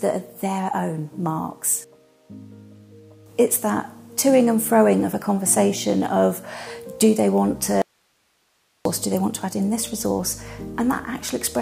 that are their own marks. It's that toing and froing of a conversation of do they want to resource, do they want to add in this resource, and that actual